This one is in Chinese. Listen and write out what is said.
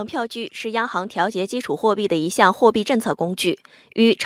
票据是央行调节基础货币的一项货币政策工具，与